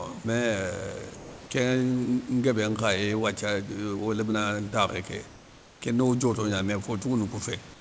mé euuh kén nguébé nkha yéy wathia de o léminan ntakhé ké, kéno djoto gna mé fo tougounou kou fé,